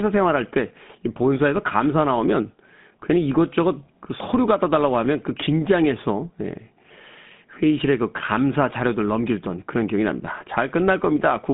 생활할 때 본사에서 감사 나오면 괜히 이것저것 그 서류 갖다 달라고 하면 그 긴장해서 예. 회의실에 그 감사 자료들 넘길던 그런 기억이 납니다. 잘 끝날 겁니다.